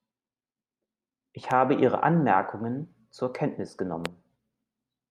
Ich habe Ihre Anmerkungen zur Kenntnis genommen.